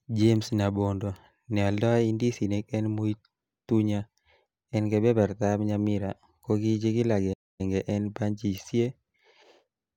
James Nyabondo ,Neoldo indisinik en Moitunya en kebebertab Nyamira, ko kichigil agenge en banchisiei